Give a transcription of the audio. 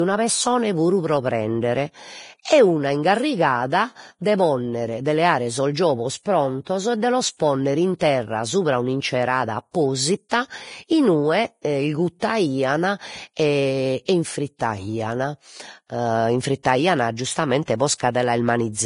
una pessona puru pro prendere e una ingarrigada de ponner de leare sos giogos prontos, e de los ponner in terra subra un'incherada apposita inue e isguttaian infrittaian a infrittaian giustamente posca de l'aer manizzada